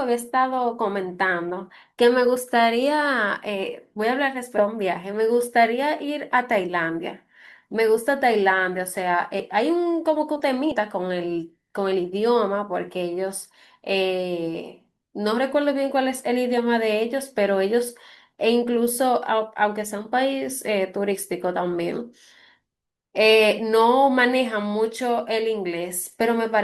había estado comentando que me gustaría, eh, voy a hablar respecto a un viaje, me gustaría ir a Tailandia. Me gusta Tailandia, o sea, eh, hay un como que un temita con el, con el idioma, porque ellos, eh, no recuerdo bien cuál es el idioma de ellos, pero ellos, e incluso, au- aunque sea un país eh, turístico también. Eh, no manejan mucho el inglés, pero me